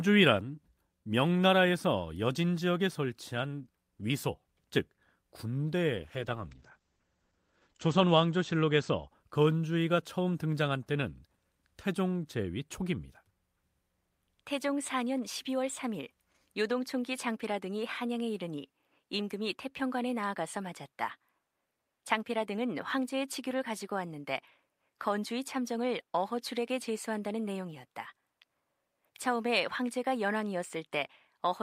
건주이란 명나라에서 여진 지역에 설치한 위소, 즉 군대에 해당합니다. 조선 왕조실록에서 건주이가 처음 등장한 때는 태종 제위 초기입니다. 태종 4년 12월 3일 요동충기 장피라 등이 한양에 이르니 임금이 태평관에 나아가서 맞았다. 장피라 등은 황제의 치규를 가지고 왔는데 건주의 참정을 어허출에게 제수한다는 내용이었다. 처음에 황제가 연왕이었을 때